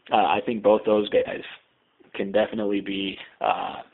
uh, I think both those guys can definitely be uh,